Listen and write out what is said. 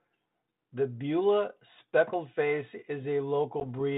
The Beulah Speckled Face is a local breed